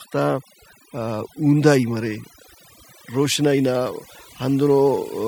وخت آ آ- اُوندائی مرے، روشنائی نا ہندنو